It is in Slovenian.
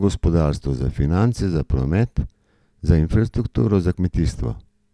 gospodarstvo, za finance, za promet, za infrastrukturo, za kmetijstvo.